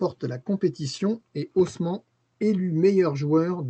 la compétition et Osman élu meilleur joueur du